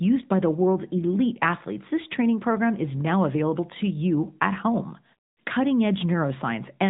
Used by the world's elite athletes, this training program is now available to you at home. Cutting edge neuroscience and